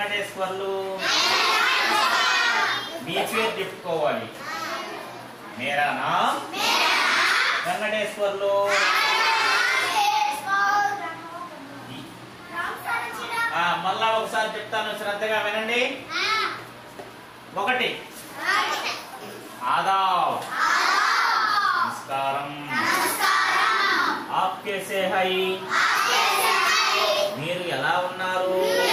వెంకటేశ్వర్లు మీ పేరు చెప్పుకోవాలి మేరానా వెంకటేశ్వర్లు మళ్ళా ఒకసారి చెప్తాను శ్రద్ధగా వినండి ఒకటి ఆదావ్ నమస్కారం ఆప్కే కేసే హై